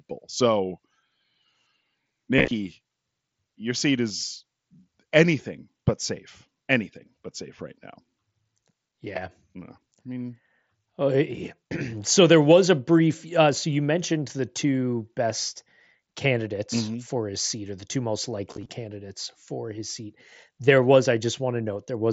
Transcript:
Bull. So Nikki, your seat is anything but safe. Anything but safe right now. Yeah. No. I mean Oh, yeah. Eh, eh, so there was a brief. Uh, so you mentioned the two best candidates mm-hmm. for his seat, or the two most likely candidates for his seat. There was, I just want to note, there was